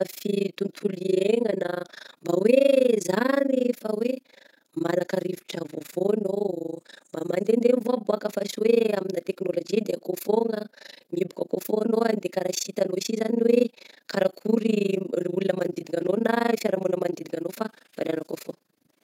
mankafy tontolo iaignagna, mba hoe zany fa hoe malaka rivotra vaovao anao, mba mandehandeha mivôaboaka fa sy hoe amigna teknôlojia de akao foagna, mihiboka akao fô anao ah, de kara sy hitanao sy zany hoe karakory m-olona manodidigna anao na i fiarahamonina manodidigna anao fa varia akao fô.